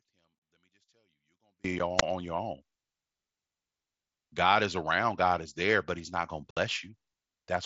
him, let me just tell you, you're going to be all on your own. God is around, God is there, but he's not going to bless you. That's